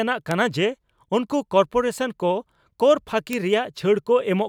ᱟᱱᱟᱜ ᱠᱟᱱᱟ ᱡᱮ ᱩᱱᱠᱩ ᱠᱚᱨᱯᱳᱨᱮᱥᱚᱱ ᱠᱚ ᱠᱚᱨ ᱯᱷᱟᱹᱠᱤ ᱨᱮᱭᱟᱜ ᱪᱷᱟᱹᱲ ᱠᱚ ᱮᱢᱚᱜ